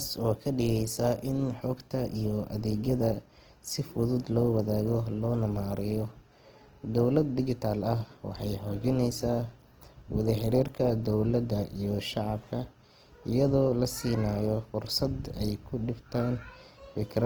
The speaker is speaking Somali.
oo ka dhigaysa in xogta iyo adeegyada si fudud loo wadaago loona maareeyo. Dowlad digital ah waxay xoojinaysaa wada xiriirka dowladda iyo shacabka iyadoo la siinayo fursad ay ku dhiibtaan